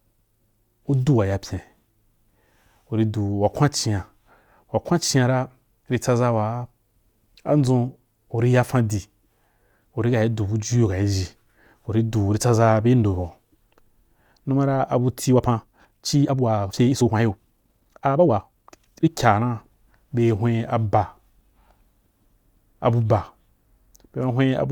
Udu wayapyin urid au wakwan china wakwan chinar a, ritsaza waa, anzun uri yafandi, uri kai du ba bujuiyo kaiji, uri du uri tsazab nda bau numara abuti wappan chi abu a ryen. Iso hwan iyo, abuawa rikyaa na, bei hwen abba abubba bema hwen